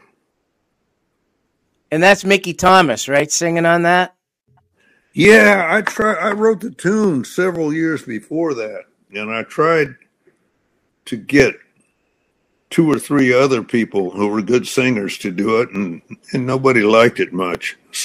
And that's Mickey Thomas, right, singing on that? Yeah, I try. I wrote the tune several years before that, and I tried to get two or three other people who were good singers to do it, and, and nobody liked it much.